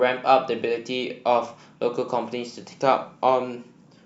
ramp up the ability of local companies to take on